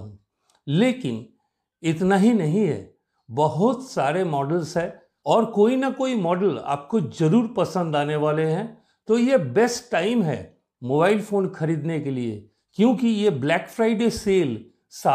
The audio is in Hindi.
हूँ लेकिन इतना ही नहीं है बहुत सारे मॉडल्स हैं और कोई ना कोई मॉडल आपको ज़रूर पसंद आने वाले हैं तो ये बेस्ट टाइम है मोबाइल फ़ोन खरीदने के लिए क्योंकि ये ब्लैक फ्राइडे सेल साल